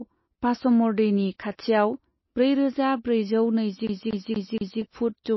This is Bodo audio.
पाचमढ़ीनि खाथियाव ब्रैरोजा ब्रैजौ नैजिगु फुट